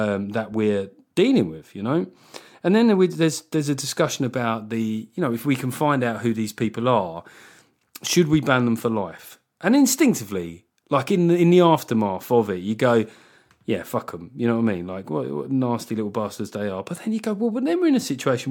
um, that we're dealing with?" You know, and then there's there's a discussion about the you know if we can find out who these people are, should we ban them for life? And instinctively, like in the, in the aftermath of it, you go, yeah, fuck them. You know what I mean? Like what, what nasty little bastards they are. But then you go, well, but then we're in a situation